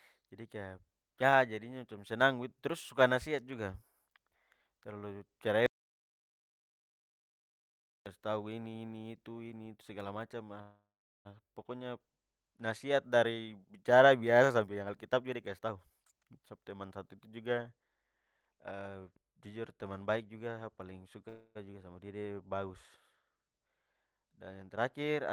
Jadi kaya, ya jadinya macam senang begitu. Trus, suka nasihat juga, terlalu cerewet kasih tau ini, ini, itu, ini, segala macam. Pokoknya nasihat dari bicara biasa sampe yang alkitab juga de kasih tau. Sa pu teman satu itu juga, jujur teman baik juga, sa paling suka juga sama dia, de bagus. Dan yang terakhir,